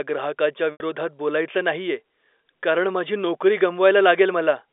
ग्राहकाच्या विरोधात बोलायचं नाहीये कारण माझी नोकरी गमवायला लागेल मला.